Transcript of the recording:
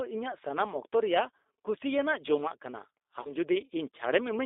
ᱤᱧᱟᱜ ᱥᱟᱱᱟᱢ ᱚᱠᱛᱚ ᱨᱮᱭᱟᱜ ᱠᱩᱥᱤᱭᱟᱱᱟᱜ ᱡᱚᱢᱟᱜ ᱠᱟᱱᱟ, ᱟᱢ ᱡᱩᱫᱤ ᱤᱧ ᱪᱷᱟᱹᱲᱮᱢ